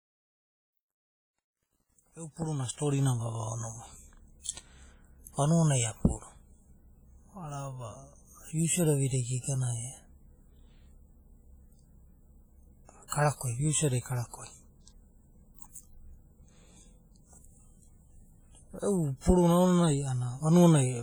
E’u paruna storinana vava onivuli, vanua nai apuru arava ai vivsau da vide gegana e’aena, karakoi vuisau da ai karakoi. E’u puruna a’anana vanua